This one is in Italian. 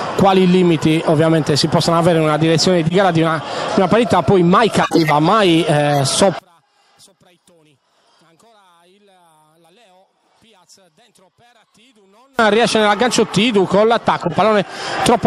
quali limiti ovviamente si possono avere in una direzione di gara di una, una parità poi mai cattiva, mai eh, sopra, sopra, i toni. Ancora l'Alleo Piaz dentro per Tidu non riesce nell'aggancio Tidu con l'attacco pallone troppo